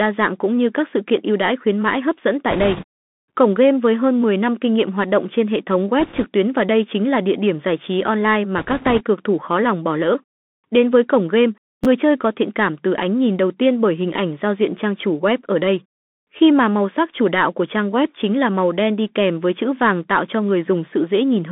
đa dạng cũng như các sự kiện ưu đãi khuyến mãi hấp dẫn tại đây. Cổng game với hơn 10 năm kinh nghiệm hoạt động trên hệ thống web trực tuyến và đây chính là địa điểm giải trí online mà các tay cược thủ khó lòng bỏ lỡ. Đến với cổng game, người chơi có thiện cảm từ ánh nhìn đầu tiên bởi hình ảnh giao diện trang chủ web ở đây. Khi mà màu sắc chủ đạo của trang web chính là màu đen đi kèm với chữ vàng tạo cho người dùng sự dễ nhìn